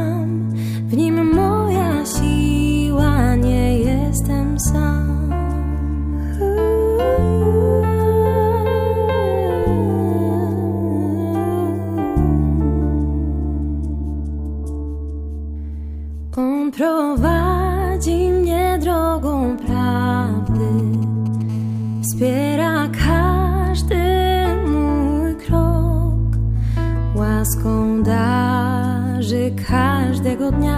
On prowadzi mnie drogą prawdy, wspiera każdy mój krok, łaską darzy każdego dnia.